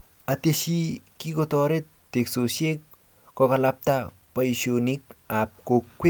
Ateshi, kikotoret teksosiek kokalbta boishionik ab kowket